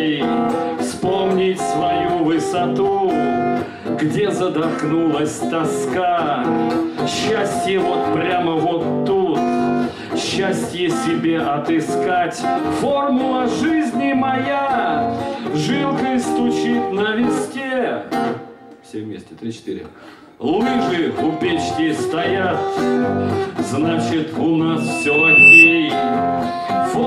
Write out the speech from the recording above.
Вспомнить свою высоту, где задохнулась тоска. Счастье вот прямо вот тут, счастье себе отыскать. Формула жизни моя, жилка все вместе. Три-четыре. Лыжи у печки стоят, значит у нас все окей.